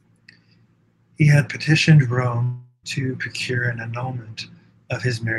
He had petitioned Rome to procure an annulment of his marriage